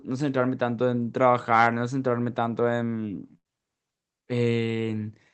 no centrarme tanto en trabajar, no centrarme tanto en, en,